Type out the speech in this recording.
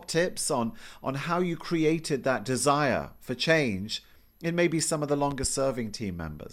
tips on on how you created that desire for change in maybe some of the longer serving team members?